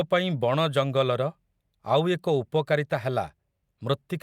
ଆମପାଇଁ ବଣ ଜଙ୍ଗଲର, ଆଉ ଏକ ଉପକାରିତା ହେଲା, ମୃତ୍ତିକା